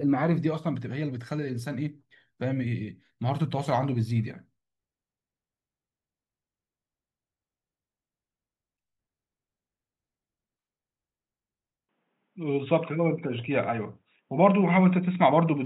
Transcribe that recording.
المعارف دي اصلا بتبقى هي اللي بتخلي الانسان ايه فاهم إيه- مهارة التواصل عنده بتزيد يعني بالظبط هو التشجيع ايوه وبرضه حاول انت تسمع برضه